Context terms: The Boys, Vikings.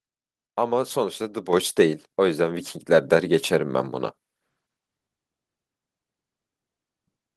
Ama sonuçta The Boys değil. O yüzden Vikingler der geçerim ben buna.